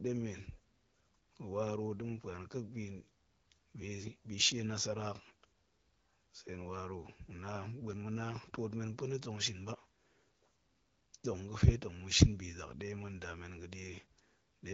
demen, ga̱ waru da̱ ma̱ puan kek bishie nasara hok sen waru ma̱na ma̱ buen ma̱na tuot men la̱ tong shin ba dong ga̱fe tong ma̱ shin ni zak de ma̱ndamen ga̱ de, ɗe